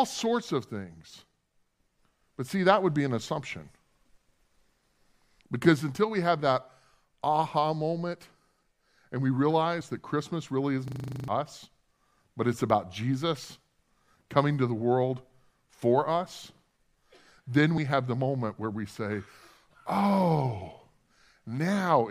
sorts of things. But see, that would be an assumption. Because until we have that aha moment and we realize that Christmas really isn't us, but it's about Jesus coming to the world for us, then we have the moment where we say, oh, now